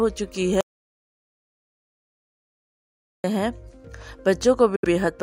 हो चुकी है हैं बच्चों को भी बेहद